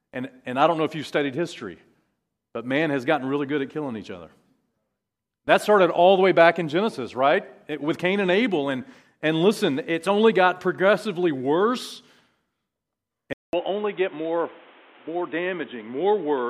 And, and I don't know if you've studied history, but man has gotten really good at killing each other. That started all the way back in Genesis, right? It, with Cain and Abel. And, and listen, it's only got progressively worse, and it will only get more, more damaging, more worse